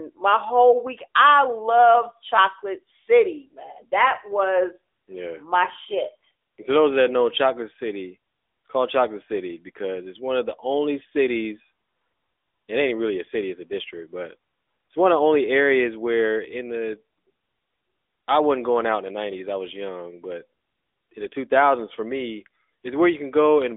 my whole week, I love Chocolate City, man. That was yeah. My shit. And to those that know Chocolate City, it's called Chocolate City because it's one of the only cities. It ain't really a city, it's a district, but it's one of the only areas where in the I wasn't going out in the 90s, I was young, but in the 2000s for me, is where you can go and